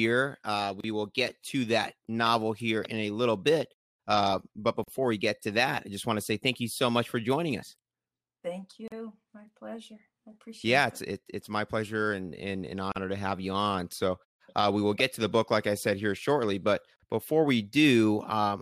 year. Uh, we will get to that novel here in a little bit. Uh, but before we get to that, I just want to say thank you so much for joining us. Thank you. My pleasure. I appreciate yeah, it. it's it, it's my pleasure and, and an honor to have you on. So uh, we will get to the book, like I said here shortly. But before we do, um,